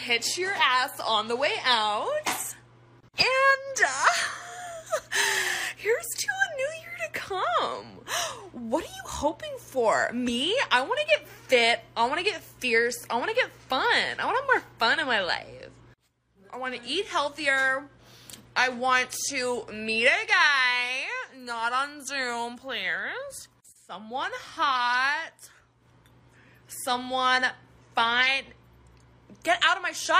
hitch your ass on the way out. And uh, here's to a new year to come. What are you hoping for? Me? I want to get fit. I want to get fierce. I want to get fun. I want to have more fun in my life. I want to eat healthier. I want to meet a guy, not on Zoom, please. Someone hot. Someone fine. Get out of my shot,